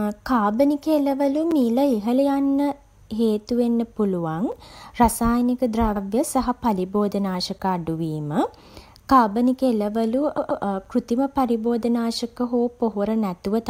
කාබනික එළවළු මිල ඉහළ යන්න හේතු වෙන්න පුළුවන්, රසායනික ද්‍රව්‍ය සහ පළිබෝධනාශක අඩු වීම. කාබනික එළවළු කෘතිම පළිබෝධනාශක හෝ පොහොර නැතුව